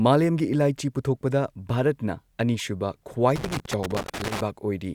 ꯃꯥꯂꯦꯝꯒꯤ ꯏꯂꯥꯏꯆꯤ ꯄꯨꯊꯣꯛꯄꯗ ꯚꯥꯔꯠꯅ ꯑꯅꯤꯁꯨꯕ ꯈ꯭ꯋꯥꯢꯗꯒꯤ ꯆꯥꯎꯕ ꯂꯩꯕꯥꯛ ꯑꯣꯏꯔꯤ꯫